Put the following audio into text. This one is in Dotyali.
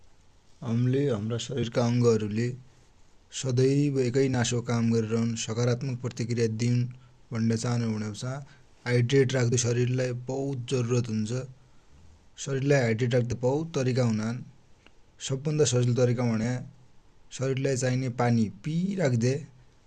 हमले हमरा शरिरका अंगहरुले सधैभरी एकै प्रकारको काम गरिराख्दु, एकै प्रकारको काम गरिराख्दु भुण्या चाहनु भुण्यापाछा हाइड्रेट राख्दु भौत जरुरत हुन्छ । शरिरलाई हाइड्रेट राख्द्या भौत तरिका हुनान्, सवभन्दा सजिलो तरिका भुण्या शरिरलाई चाइन्या पानी पिइराख्द्या,